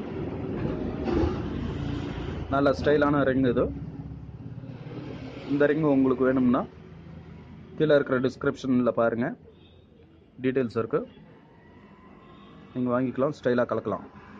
நல்ல ஸ்டைலான ரிங் இது இந்த ரிங்கு உங்களுக்கு வேணும்னா கீழே இருக்கிற டிஸ்கிரிப்ஷனில் பாருங்கள் டீட்டெயில்ஸ் இருக்குது நீங்கள் வாங்கிக்கலாம் ஸ்டைலாக கலக்கலாம்